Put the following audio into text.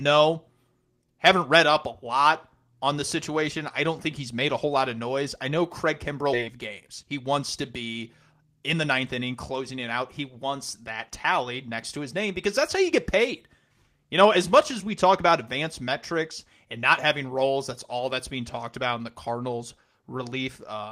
know. Haven't read up a lot on the situation. I don't think he's made a whole lot of noise. I know Craig Kimbrel save games. He wants to be in the ninth inning, closing it out. He wants that tallied next to his name because that's how you get paid. You know, as much as we talk about advanced metrics and not having roles, that's all that's being talked about in the Cardinals' relief uh,